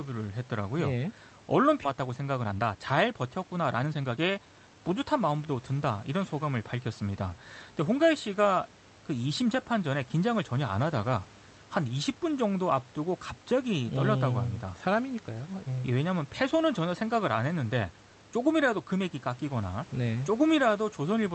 인터뷰를 했더라고요. 예. 언론 남았다고 생각을 한다. 잘 버텼구나라는 생각에 뿌듯한 마음도 든다 이런 소감을 밝혔습니다. 근데 홍가희 씨가 그 2심 재판 전에 긴장을 전혀 안 하다가 한 20분 정도 앞두고 갑자기 떨렸다고 음, 합니다. 예, 사람이니까요. 예. 예 왜냐하면 패소는 전혀 생각을 안 했는데 조금이라도 금액이 깎이거나 네. 조금이라도 조선일보